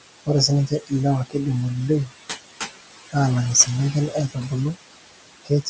ore siininche ilewa keidim oleng aalang' iselengen aitubulu